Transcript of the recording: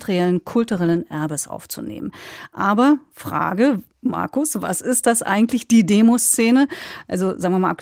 immateriellen kulturellen Erbes aufzunehmen. Aber Frage, Markus, was ist das eigentlich, die Demoszene? Also sagen wir mal